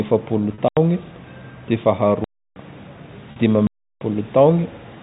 efapolo taogne, ty faharoa dimy amb efapolo taogne,